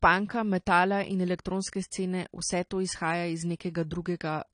panka, metala in elektronske scene, vse to izhaja iz nekega drugega